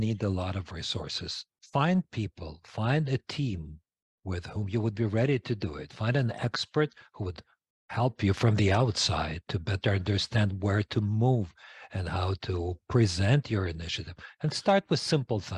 need a lot of resources. Find people, find a team with whom you would be ready to do it. Find an expert who would help you from the outside to better understand where to move and how to present your initiative. And start with simple